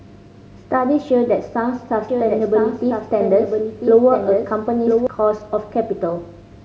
studies show that sound sustainability standards lower a company's cost of capital